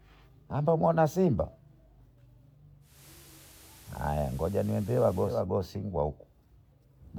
ambakuonasimba haya ngojanimepewabisingwa huku